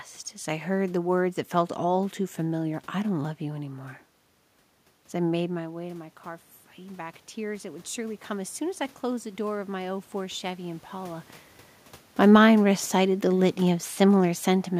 chest as I heard the words that felt all too familiar I don't love you anymore. As I made my way to my car, fighting back tears that would surely come as soon as I closed the door of my 04 Chevy Impala, my mind recited the litany of similar sentiments